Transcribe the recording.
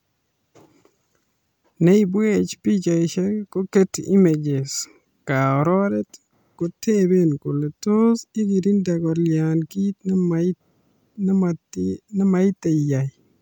Ne ibwech pichaisyek ko Getty Images. Kaororet kotebe kole tos igirinde kolya kiit ne maitet iyaiy